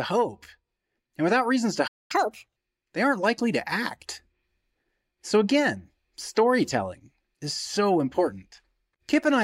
hope. And without reasons to hope, they aren't likely to act. So, again, Storytelling is so important. Kip and I